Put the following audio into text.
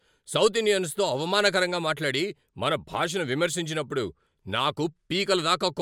south ఇండియన్సుతో అవమానకరంగా మాట్లాడి, మన భాషను విమర్శించినప్పుడు నాకు పీకలదాకా